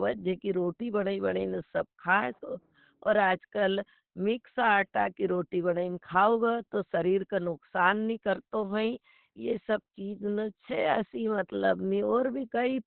आवज, जेकि रोटी बनें बनें सब खाएँ। और आजकल मिक्स आटा की रोटी बनें खाओगा, तो शरीर का नुकसान नहीं करतो हैं। ये सब चीज़न छियासी मतलब नहीं, और भी कई